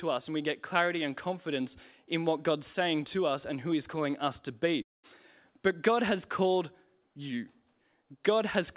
to us, and we get clarity and confidence in what God's saying to us and who He's calling us to be. But God has called you. God has